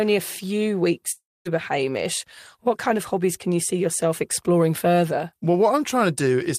only a few weeks sober, Hamish, what kind of hobbies can you see yourself exploring further? Well, what I'm trying to do is